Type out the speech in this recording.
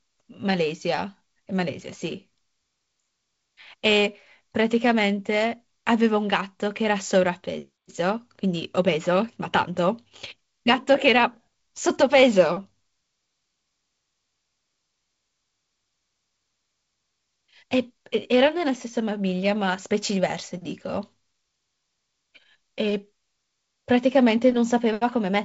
Malesia, in Malesia, sì, e praticamente aveva un gatto che era sovrappeso, quindi obeso, ma tanto, gatto che era sottopeso. E e erano nella stessa famiglia, ma specie diverse, dico. e praticamente non sapeva come